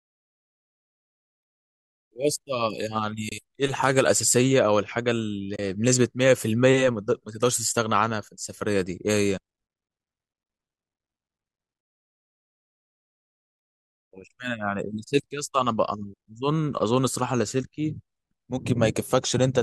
يا اسطى يعني ايه الحاجة الأساسية أو الحاجة اللي بنسبة 100% ما تقد- ما تقدرش تستغنى عنها في السفرية دي؟ إيه هي؟ واشمعنى يعني اللاسلكي يا اسطى أنا بقى أنا أظن أظن الصراحة اللاسلكي ممكن ما يكفكش إن أنت